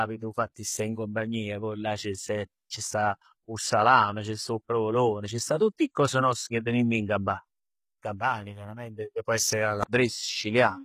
capita 'o fatt 'e sta in compagnia, poi là c' s- sta 'o salame, 'o provolone. Ce stann tutt 'e cos noste che tenimm in Campania. Campania chiaramente che può essere calabrese, siciliano,